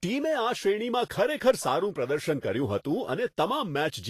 ટીમે આ શ્રેણીમાં ખરેખર સારું પ્રદર્શન કર્યું હતું અને તમામ મેચ